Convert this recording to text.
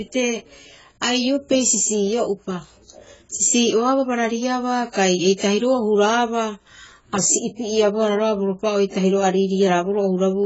pitee, aiopei sisii'o'upa. Sisii'uaboo barariabaa kai eitahiro'oo a huraaba, a si'ipi'eabohara roga'a boropa'oo ei tahiro'oo a riirii- haraaboroo o hurabuu